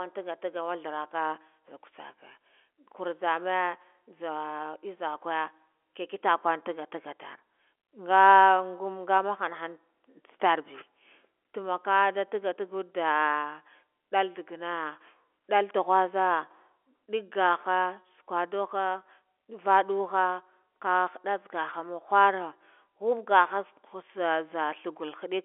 nkurzame ah izakwa nki kitakwa an ntaga tagu nga nga muhanhan ntsatarbe tumanka nda tuga tugada dal ndagana ndal tukhu za ndi gaha sukha daha nva duha kah khuda ntsaka gaduha nkhura khub ganha tsukwa nza, thagu nghidikine